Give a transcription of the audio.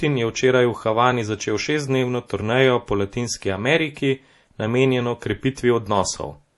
je včeraj v Havani začel šestdnevno turnejo po Latinski Ameriki, namenjeno krepitvi odnosov.